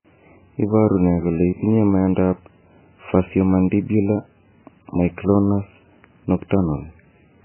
Iporu ne kole itinye miondap Faciomandibular myoclonus, nocturnal?